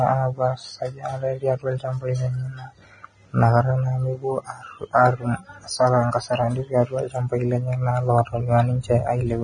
inkasarani tiatua ilchambai lenye naa loota niche